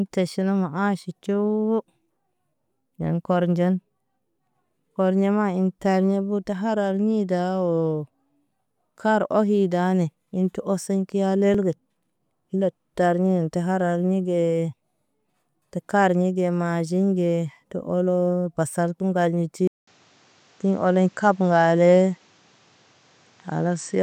teʃina ma aʃe cuu. Yan kɔr nɟɛn kɔr yama ḭ tar ɲɛ buta haral ḭ dɔ o. Kar ɔhi da nɛ inti ɔsən kiya ləl gət. Lɛr tə tar ɲɛ tə haral ni ge tə karɲɛ ge majin ge tu ɔlɔ basaal tə mba ḭ cii. Ti ɔlɛɲ karbə ŋga le. Kalas